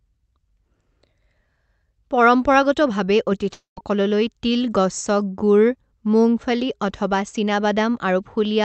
পৰম্পৰাগতভাৱে অতিথিসকললৈ তিল গচ্চক গুড় মুংগফলি অথবা চীনাবাদাম আৰু ফুলিয়া